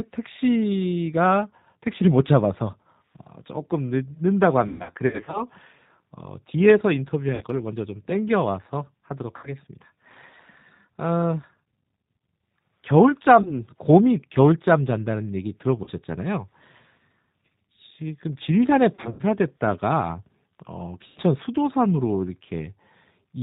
택시가 택시를 못 잡아서 어, 조금 늦는다고 합니다. 그래서 어, 뒤에서 인터뷰할 거를 먼저 좀 땡겨와서 하도록 하겠습니다. 어, 겨울잠 곰이 겨울잠 잔다는 얘기 들어보셨잖아요. 지금 지리산에 방사됐다가 어, 김천 수도산으로 이렇게